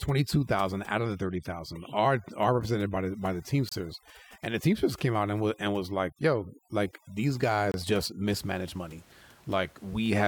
22,000 out of the 30,000 are are represented by the by the Teamsters. And the Teamsters came out and was, and was like, "Yo, like these guys just mismanage money. Like we have